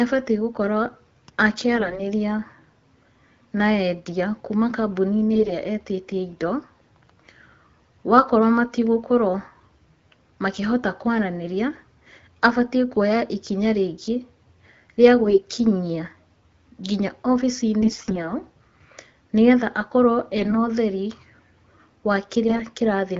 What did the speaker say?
abatiĩ gũkorwo akĩaranĩria na endia kuuma kambuni-inĩ ĩrĩa etĩtie indo gwakorwo matigũkorwo makĩhota kwaranĩria, abatiĩ kuoya ikinya rĩngĩ rĩa gwĩkinyia nginya ofici-inĩ ciao. Nĩgetha akorwo ena ũtheri wa kĩrĩa kĩrathiĩ